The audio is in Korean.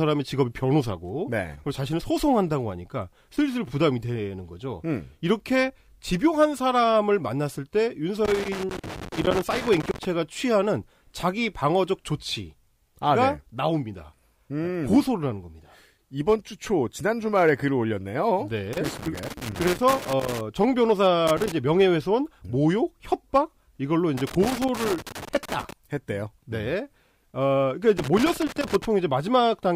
사람의 직업이 변호사고, 네. 그리고 자신을 소송한다고 하니까, 슬슬 부담이 되는 거죠. 음. 이렇게 집용한 사람을 만났을 때 윤서인이라는 사이버 인격체가 취하는 자기 방어적 조치가 아, 네. 나옵니다. 음. 고소를 하는 겁니다. 이번 주 초 지난 주말에 글을 올렸네요. 네. 페이스북에. 그, 음. 그, 래서 어, 정 변호사를 이제 명예훼손, 모욕, 협박 이걸로 이제 고소를 했다. 했대요. 네. 어, 그니까 이제 몰렸을 때 보통 이제 마지막